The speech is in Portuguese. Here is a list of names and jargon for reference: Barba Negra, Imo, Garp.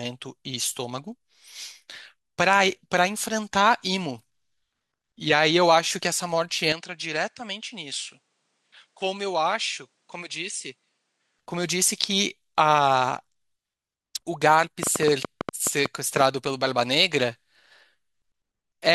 e estômago, para para enfrentar Imo. E aí eu acho que essa morte entra diretamente nisso. Como eu acho, como eu disse, como eu disse que a, o Garp ser sequestrado pelo Barba Negra